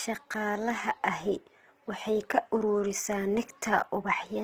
shaqaalaha ahi waxay ka ururisaa nectar ubaxyada.